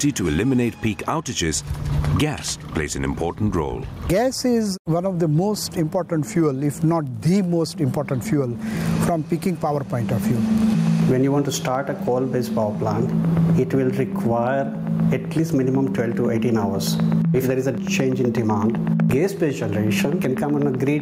to eliminate peak outages, gas plays an important role. Gas is one of the most important fuel, if not the most important fuel, from peaking power point of view. When you want to start a coal-based power plant, it will require at least minimum 12 to 18 hours. If there is a change in demand, gas-based generation can come on a grid